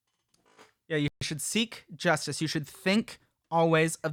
yeah, you should seek justice. You should think always of